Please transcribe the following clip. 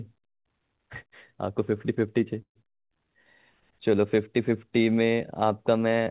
आपको fifty fifty चलो fifty fifty में आपका मैं